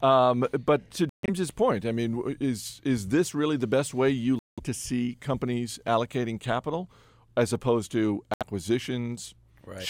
Um, but to James's point, I mean, is is this really the best way you to see companies allocating capital, as opposed to acquisitions, Right.